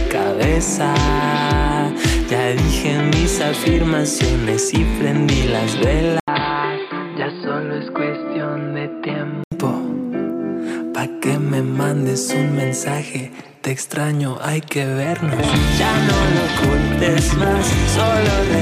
cabeza. Ya dije mis afirmaciones y prendí las velas. Ya solo es cuestión de tiempo. Pa' que me mandes un mensaje. Te extraño, hay que vernos. Ya no lo ocultes más, solo